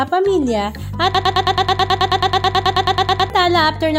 kapamilya at Samantala, after